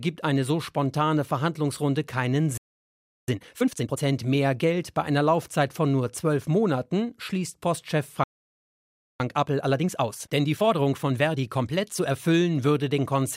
ergibt eine so spontane Verhandlungsrunde keinen Sinn. 15 Prozent mehr Geld bei einer Laufzeit von nur zwölf Monaten schließt Postchef Frank Appel allerdings aus. Denn die Forderung von Verdi komplett zu erfüllen würde würde den Konzern